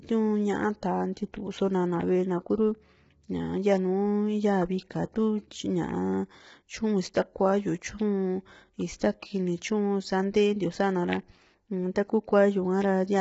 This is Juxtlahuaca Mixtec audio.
ña´a tà´a ntituso na ve´e na kuru ña yanu ya vika tu tyi tyu ista kuayu tyuu´n ista kini tyu´n sa´a ntentiu sa´na ra uun taku kuayu ha´ra